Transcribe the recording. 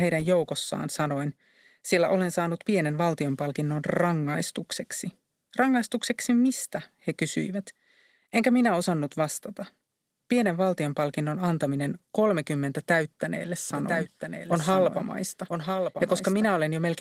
heidän joukossaan sanoin, sillä olen saanut pienen valtionpalkinnon rangaistukseksi. Rangaistukseksi mistä, he kysyivät, enkä minä osannut vastata – Pienen valtionpalkinnon antaminen 30 täyttäneelle sanoin on halpamaista. Ja koska minä olen jo melkein